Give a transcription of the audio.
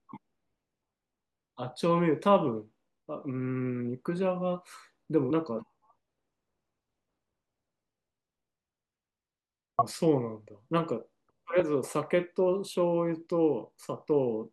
あ、調味料、多分、あ、うーん、肉じゃが、でもなんか、あ、そうなんだ。なんか、とりえず酒と醤油と砂糖